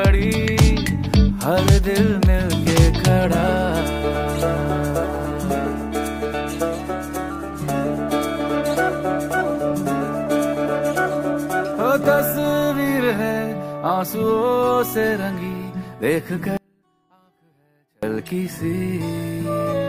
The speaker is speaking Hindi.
पड़ी हर दिल मिलके खड़ा तस्वीर है आंसुओं से रंगी देख कर छलकी सी